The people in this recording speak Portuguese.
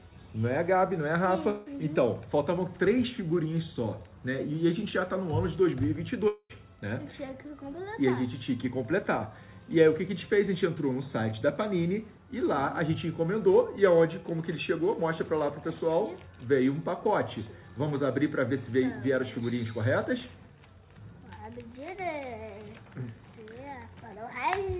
não é a Gabi, não é a Rafa. Então, faltavam três figurinhas só, né? E a gente já está no ano de 2022, né? E a gente tinha que completar. E aí o que, que a gente fez? A gente entrou no site da Panini e lá a gente encomendou e aonde como que ele chegou? Mostra para lá pro pessoal. Veio um pacote. Vamos abrir para ver se veio, tá. vieram as figurinhas corretas? Abre direito. É, para não rasgar,